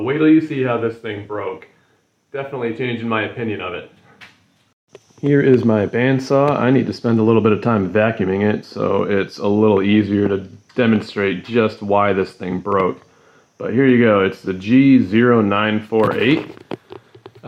wait till you see how this thing broke. Definitely changing my opinion of it. Here is my bandsaw. I need to spend a little bit of time vacuuming it, so it's a little easier to demonstrate just why this thing broke. But here you go, it's the G0948.